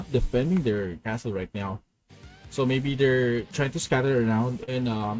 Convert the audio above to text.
defending their castle right now, so maybe they're trying to scatter around and um,